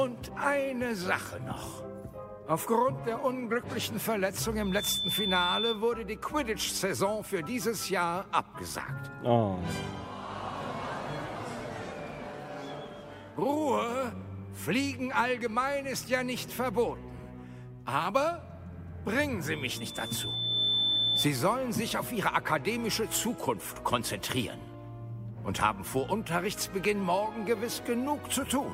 Sache noch. Aufgrund der unglücklichen Verletzung im letzten Finale wurde die Quidditch-Saison für dieses Jahr abgesagt. Oh. Ruhe, Fliegen allgemein ist ja nicht verboten. Aber bringen Sie mich nicht dazu. Sie sollen sich auf ihre akademische Zukunft konzentrieren und haben vor Unterrichtsbeginn morgen gewiss genug zu tun.